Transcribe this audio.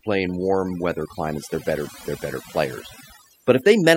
play in warm weather climates, they're better they're better players. But if they mentally